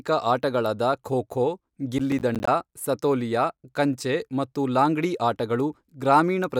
ಆಟಗಳಾದ ಖೋ ಖೋ, ಗಿಲ್ಲಿ ದಂಡ, ಸತೋಲಿಯಾ, ಕಂಚೆ ಮತ್ತು ಲಾಂಗ್ಡಿ ಆಟಗಳು ಗ್ರಾಮೀಣ